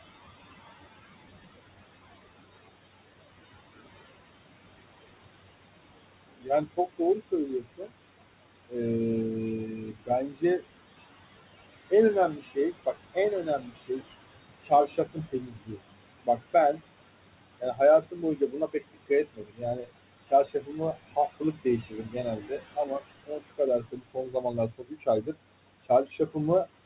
Yani çok doğru söylüyorsun. Ee, bence en önemli şey, bak en önemli şey çarşafın temizliği. Bak ben Yani hayatım boyunca buna pek dikkat etmedim. Yani çarşafımı haftalık değiştirdim genelde. Ama sana şu kadar söyleyeyim. Son zamanlar, son 3 aydır çarşafımı